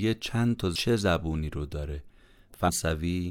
چند تا چه زبونی رو داره فرانسوی،